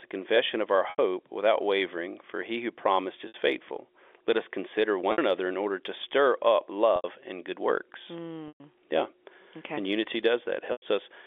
the confession of our hope without wavering for he who promised is faithful let us consider one another in order to stir up love and good works mm. yeah okay. and unity does that helps us